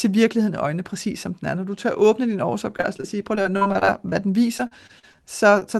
se virkeligheden i øjnene præcis som den er. Når du tør åbne din årsopgørelse og sige, prøv at høre, no matter hvad den viser, så, så